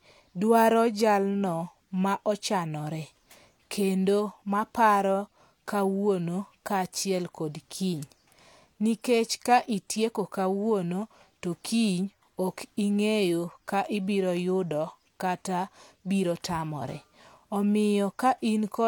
dwaro jalno ma ochanore. Kendo maparo kawuono ka achiel kod kiny. Nikech ka itieko kawuono to kiny ok ing'eyo ka ibiro yudo kata biro tamore. Omiyo ka in kod